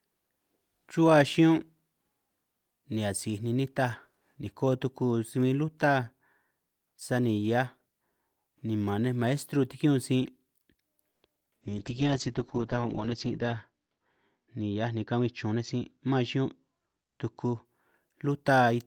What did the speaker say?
Rruhua chiñún' ni asij ni nitaj niko tuku si bin luta, sani hiaj ni man nej maestru tikiñun sin' ni tikian sij tuku ta o'ngo nej sin', ta ni hiaj ni kabin chun nej sin' man chiñún' tukuj luta ita